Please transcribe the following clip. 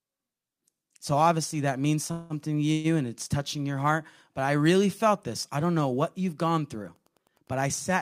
So obviously that means something to you and it's touching your heart. But I really felt this. I don't know what you've gone through, but I sat next to you and I